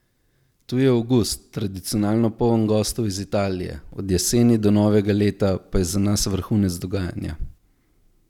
Tu je avgust, tradicionalno poln gostov iz Italije, od jeseni do novega leta pa je za nas vrhunec dogajanja.